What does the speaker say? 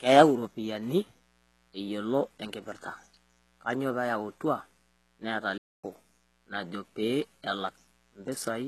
eyau iropiyiani eyiolo enkipirta, kainyioo pee eyautwa, neeta najo pee elak, mpisai